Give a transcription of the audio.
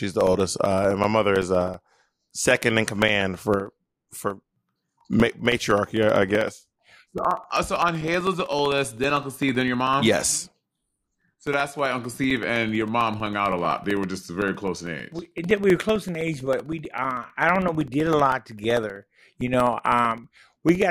She's the oldest. Uh, and my mother is uh, second in command for for ma- matriarchy, I guess. So, uh, uh so Aunt Hazel's the oldest, then Uncle Steve, then your mom. Yes. So that's why Uncle Steve and your mom hung out a lot. They were just very close in age. We, we were close in age, but we uh, I don't know we did a lot together. You know, um, we got